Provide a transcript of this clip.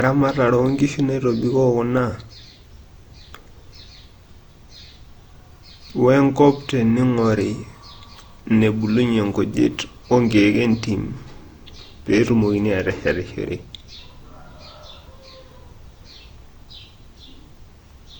eramatare oonkishu naitobikoo kuna, we nkop teneing'ori nebulunye inkujit, onkeek entim. pee etumokini aateshetishore.